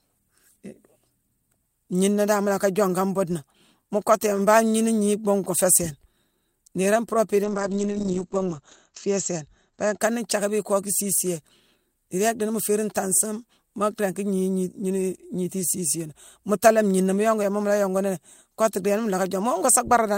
Ngniina dan mu lacka jongu an buudena, mu kottu yam mbangh ngniina ngnii bhuungh ngoo féé sééne. Niirane puropi ndii mbangh ngniine gnii bhuunghma fiyé sééne. Pabia nkana nthiackame ikooke isiisiyé. Niirane idhii nii mu féérine tanson, maa ringi gnii gniine- gniini ngniiti isiisi yune. Mu taalé ngniina. Mu yongu yama mu la jonguni kottu dhii yicki yame na nlacka jongu. Mooma ngoo sa bharanani